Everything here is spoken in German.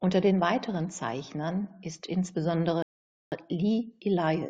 Unter den weiteren Zeichnern ist insbesondere Lee Elias